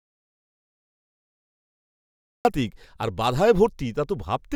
কর সাঙ্ঘাতিক আর বাধায় ভর্তি তা তো ভাবতেই